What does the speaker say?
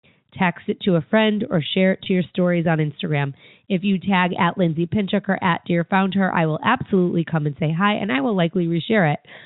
Text it to a friend or share it to your stories on Instagram. If you tag at Lindsay Pinchuk or at Dear Found Her, I will absolutely come and say hi and I will likely reshare it.